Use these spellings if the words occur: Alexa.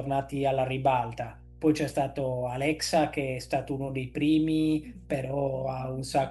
tornati alla ribalta. Poi c'è stato Alexa che è stato uno dei primi, però ha un sacco